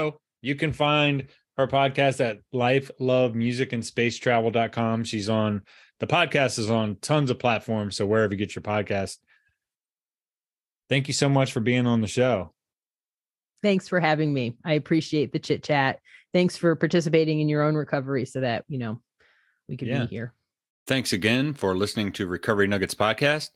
You can find her podcast at life, love, music, and space travel.com. She's on the podcast is on tons of platforms. So wherever you get your podcast, Thank you so much for being on the show. Thanks for having me. I appreciate the chit chat. Thanks for participating in your own recovery so that, you know, we could yeah. be here. Thanks again for listening to Recovery Nuggets Podcast.